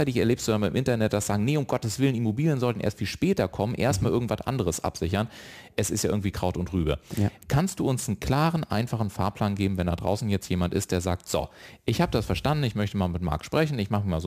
erlebst du dann im Internet, dass sagen, nee, um Gottes Willen, Immobilien sollten erst viel später kommen, erstmal mhm. irgendwas anderes absichern. Es ist ja irgendwie Kraut und Rübe. Ja. Kannst du uns einen klaren, einfachen Fahrplan geben, wenn da draußen jetzt jemand ist, der sagt, so, ich habe das verstanden, ich möchte mal mit Marc sprechen, ich mache mir mal so